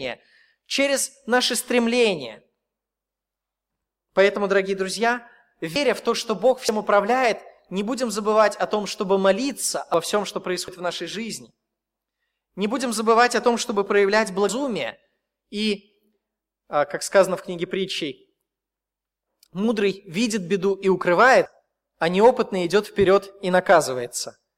через наши стремления. Поэтому, дорогие друзья, веря в то, что Бог всем управляет, не будем забывать о том, чтобы молиться обо всем, что происходит в нашей жизни. Не будем забывать о том, чтобы проявлять благоразумие и, а, как сказано в книге притчей, мудрый видит беду и укрывается, а неопытный идет вперед и наказывается –